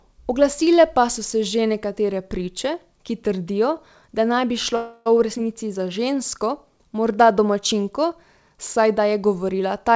Oglasile pa so se že nekatere priče, ki trdijo, da naj bi šlo v resnici za žensko, morda domačinko, saj da je govorila